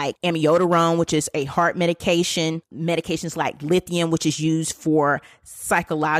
like amiodarone, which is a heart medication, medications like lithium, which is used for psychological